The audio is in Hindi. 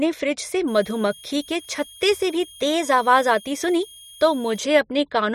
फ्रिज से मधुमक्खी के छत्ते से भी तेज आवाज आती सुनी तो मुझे अपने कानों